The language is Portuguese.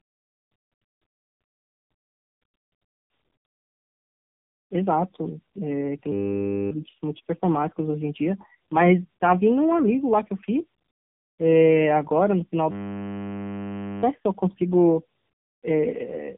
exato, é, tem tablets muito performáticos hoje em dia. Mas tá vindo um amigo lá que eu fiz é, agora, no final né, se eu consigo